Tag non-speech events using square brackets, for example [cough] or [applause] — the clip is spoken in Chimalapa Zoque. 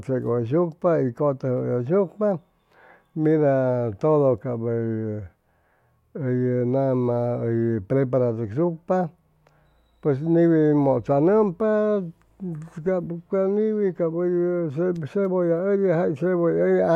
cʉchegʉyshucpa hʉy [hesitation] mira todo cap hʉy hʉy nama hʉy preparachʉcsucpa pues niwi mʉchanʉmpa cap ca niwi cap cebolla jay cebolla